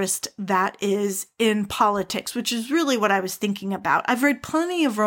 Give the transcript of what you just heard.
that is in politics, which is really what I was thinking about. I've read plenty of